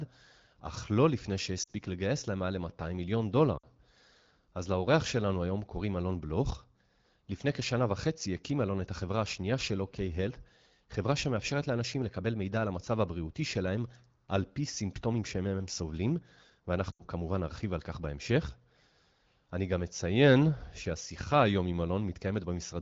אך לא לפני שהספיק לגייס להם מעל ל-200 מיליון דולר. אז לאורח שלנו היום קוראים אלון בלוך. לפני כשנה וחצי הקים אלון את החברה השנייה שלו, K-Health, חברה שמאפשרת לאנשים לקבל מידע על המצב הבריאותי שלהם על פי סימפטומים שמהם הם סובלים, ואנחנו כמובן נרחיב על כך בהמשך. אני גם אציין שהשיחה היום עם אלון מתקיימת במשרדים